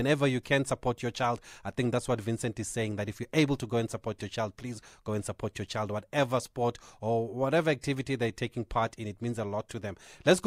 whenever you can support your child, I think that's what Vincent is saying. That if you're able to go and support your child, please go and support your child, whatever sport or whatever activity they're taking part in. It means a lot to them. Let's